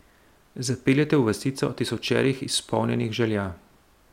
Zapelje te v vasico tisočerih izpolnjenih želja.